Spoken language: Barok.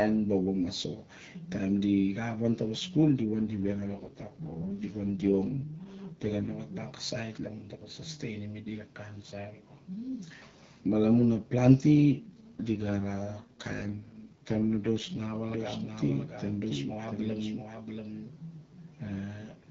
kain bobo maso. Taim di di xa van di tawa skul, di van di vet a xalatap. Di van di om pexen awat ban, ka sait la wa sasteinim idi xa kain sait. malamun a planti di gat a ra kain tonodos na monong lagamo ti. Tanonodos moxa balamu. E-